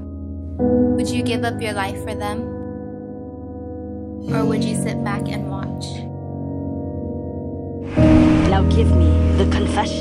Would you give up your life for them? Or would you sit back and watch? Now give me the confession,